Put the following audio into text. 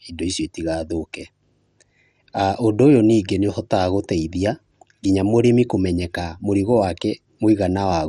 indo icio itigathũke. Ũndũ ũyũ ningĩ nĩũteithagia nginya mũrĩmi kũmenyeka mũrigo wake mũgana waguo